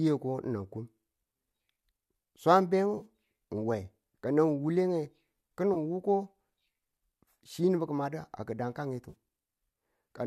yiye ko na kum swang beng we, kano wule nge, ki̱nin wuko chi nubu ki̱madu a ki̱dangeyitu ka